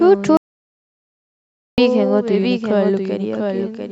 oh ya true true you can go to Uniqlo and look at it again